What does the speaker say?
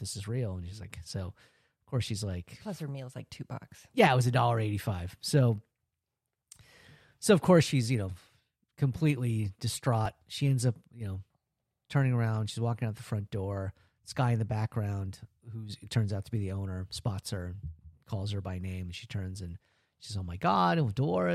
this is real," and she's like, "So." course, she's like, plus her meal's like two bucks. yeah, it was a dollar eighty-five. So, so of course she's you know completely distraught. She ends up you know turning around. She's walking out the front door. This guy in the background, who turns out to be the owner, spots her, calls her by name. And She turns and she's, "Oh my god!" And Doris